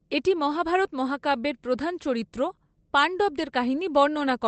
এটি মহাভারত মহাকাব্যের প্রধান চরিত্র পাণ্ডবদের কাহিনী বর্ণনা